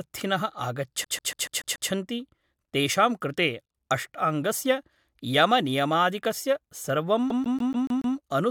आगच्छन्ति तेषाम् कृते अष्टाङ्गस्य यमनियमादिकस्य सर्वम्